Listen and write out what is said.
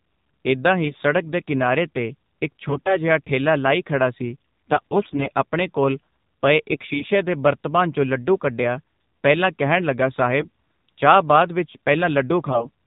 ਏਦਾਂ ਹੀ ਸੜਕ ਦੇ ਕਿਨਾਰੇ ਤੇ ਇੱਕ ਛੋਟਾ ਜਿਹਾ ਠੇਲ੍ਹਾ ਲਾਈ ਖੜ੍ਹਾ ਸੀ ਤਾਂ ਉਸ ਨੇ ਆਪਣੇ ਕੋਲ਼ ਪਏ ਇੱਕ ਸ਼ੀਸ਼ੇ ਦੇ ਬਰਤਬਾਨ ਚੋਂ ਲੱਡੂ ਕੱਢਿਆ, ਪਹਿਲਾਂ ਕਹਿਣ ਲੱਗਾ ਸਾਹਿਬ, ਚਾਹ ਬਾਅਦ ਵਿੱਚ ਪਹਿਲਾਂ ਲੱਡੂ ਖਾਓ,